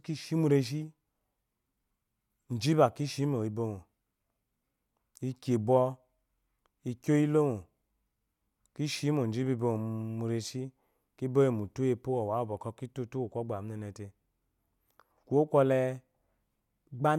kishi mure shi ji-i ba kishi yimo ibomo, inki ibwɔ inko iyi lomo, kishi yi mo ji-i bi bomo mu réshé kí boyi mu utu o ɔwa lyi kinto utu uwu kwogba munéné té. ko wo kwɔle gba